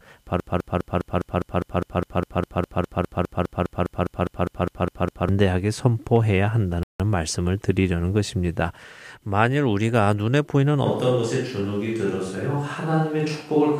바로 담대하게 선포해야 한다는 말씀을 드리려는 것입니다. 만일 우리가 눈에 보이는 어떤 것에 주눅이 들어서요, 하나님의 축복을 그들에게